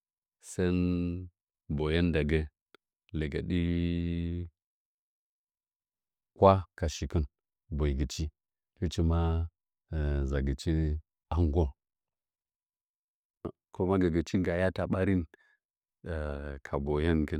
sən boyen nda gən legədi kwah ka shikɨn boigɨchi hɨchi waa an gon kuma gəgɨchi gayata barin ka bəyen kɨn